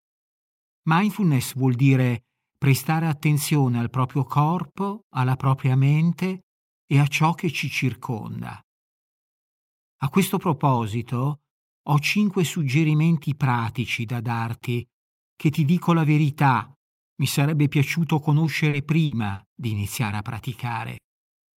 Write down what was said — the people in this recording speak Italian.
Mindfulness vuol dire prestare attenzione al proprio corpo, alla propria mente e a ciò che ci circonda. A questo proposito, ho cinque suggerimenti pratici da darti, che ti dico la verità, mi sarebbe piaciuto conoscere prima di iniziare a praticare.